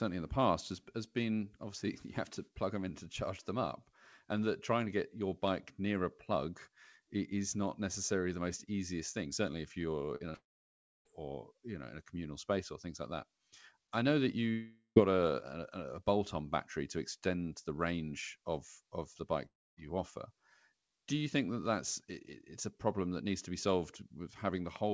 certainly in the past, has, has been obviously you have to plug them in to charge them up, and that trying to get your bike near a plug is not necessarily the most easiest thing. Certainly, if you're in a or you know in a communal space or things like that. I know that you've got a, a, a bolt-on battery to extend the range of of the bikes you offer do you think that that's it's a problem that needs to be solved with having the whole